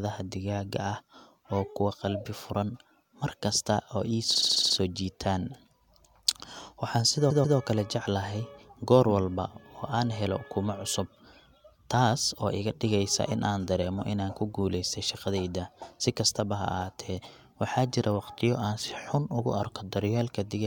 digaaga ah, oo kuwa qalbi furan dankasta iga soo jiitaan, waxaan sido kale jeclahay goor walbo oo aan helo kumanaan cusub taas oo iiga digeeysa in aan dareemo inaan ku guuleste shaqadeyda, sikastaba haahate waxaa jiro waqtiyo aan si xun u arko daryeelka